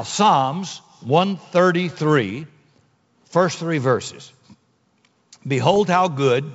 Psalms 133, first three verses. Behold, how good